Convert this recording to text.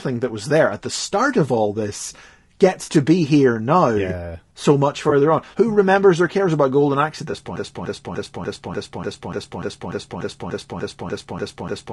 that was there at the start of all this gets to be here now yeah. so much further on. Who remembers or cares about Golden Axe at this point? just